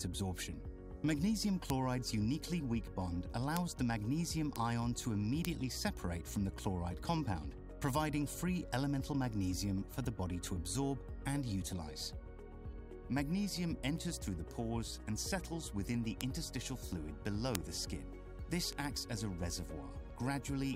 absorption. Magnesium chloride's uniquely weak bond allows the magnesium ion to immediately separate from the chloride compound, providing free elemental magnesium for the body to absorb and utilize. Magnesium enters through the pores and settles within the interstitial fluid below the skin. This acts as a reservoir, gradually